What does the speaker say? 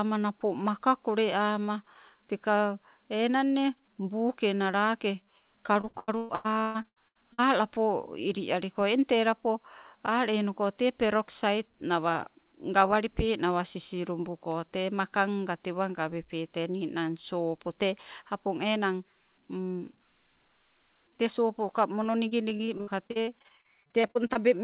napo maka koleama teka enang e, buu ke nala ke kalu kalu ama enang oh lapoo ilialiko eng tee lapo alenuko tee peroxsait nawa gawalipenawa sisilubuko te maka nga tewa gawepe te ninang sopo te apong enang te sopoo ka mono, nigi, nigi maka te, te opong tabeng